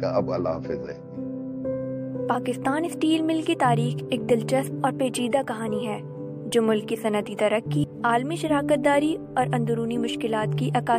کا اب اللہ حافظ ہے پاکستان اسٹیل مل کی تاریخ ایک دلچسپ اور پیچیدہ کہانی ہے جو ملک کی صنعتی ترقی عالمی شراکت داری اور اندرونی مشکلات کی عکاسی